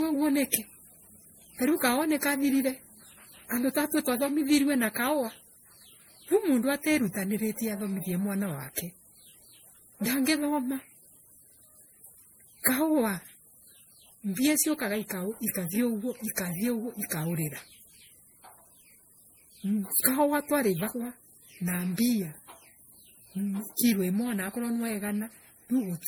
uguo niki tariiu kauwa nikathirire andu tatue twathemithirue na kauwa. Riu mundu atenitaniritie athomithie mwana wake. ndangithoma. kahuwa! Mbia au kaga ikathie ugwo ikathie ugwo ikaurira. kahuwa twarivagwa na mbia kilo imwe anakorwo ni igana riu gutiri